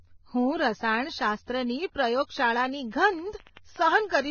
હું રસાયણશાસ્ત્રની પ્રયોગશાળાની ગંધ સહન કરી